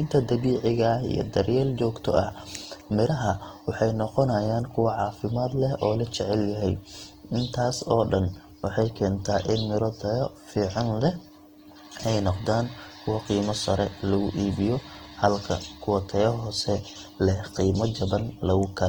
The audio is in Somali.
dabiiciga ah iyo daryeel joogto ah, miraha waxay noqonayaan kuwo caafimaad leh oo la jecel yahay. Intaas oo dhan waxay keentaa in miro tayo fiican leh ay noqdaan kuwa qiimo sare lagu iibiyo, halka kuwa tayo hoose leh qiimo jaban lagu kala